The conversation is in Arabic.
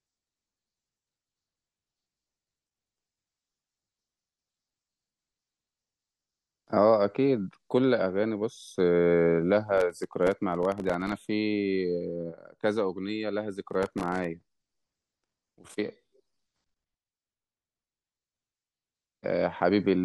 اه اكيد كل اغاني بص آه، لها ذكريات مع الواحد يعني انا في آه، كذا اغنيه لها ذكريات معايا وفي آه، حبيبي